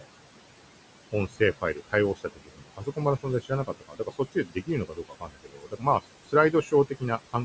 音声ファイル対応したって時に、パソコン版の存在知らなかったから、だからそっちでできるのかどうかわかんないけど、だからまあ、スライドショー的な簡